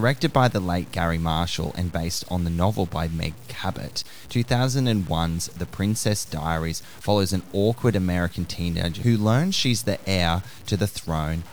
directed by the late Garry Marshall and based on the novel by Meg Cabot, 2001's The Princess Diaries follows an awkward American teenager who learns she's the heir to the throne